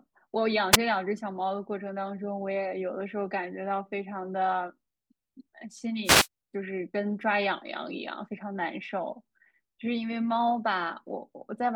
我养这两只小猫的过程当中，我也有的时候感觉到非常的心里就是跟抓痒痒一样，非常难受。就是因为猫吧，我我在